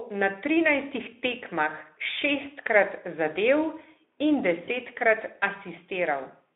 na trinajstih tekmah šestkrat zadel in desetkrat asistiral.